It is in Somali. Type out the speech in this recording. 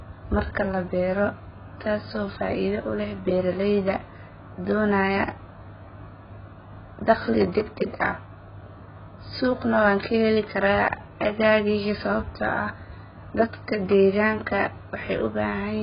marka la beero, taasoo faa’iido u leh beeraleyda doonaya dakhli degdeg ah. Suuqna waan ka heli karaa aaggayga sababtoo ah dadka deegaanka waxay u baahan